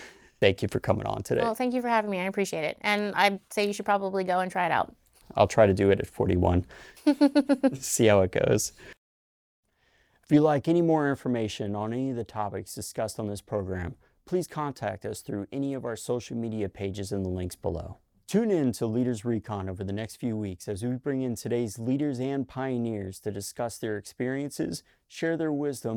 thank you for coming on today. Well, thank you for having me. I appreciate it. And I'd say you should probably go and try it out. I'll try to do it at 41. See how it goes. If you'd like any more information on any of the topics discussed on this program, please contact us through any of our social media pages in the links below. Tune in to Leaders Recon over the next few weeks as we bring in today's leaders and pioneers to discuss their experiences, share their wisdom,